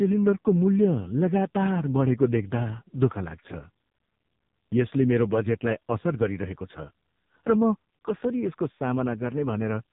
सिलिन्डरको मूल्य लगातार बढेको देख्दा दुःख लाग्छ । यसले मेरो बजेटलाई असर गरिरहेको छ, र म कसरी यसको सामना गर्ने भनेर